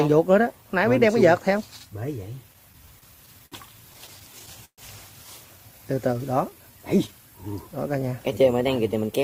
chân ruột nữa đó nãy mới đem cái vợt theo bởi vậy từ từ đó đấy đó cả nhà cái chơi mà đang kìa thì mình kéo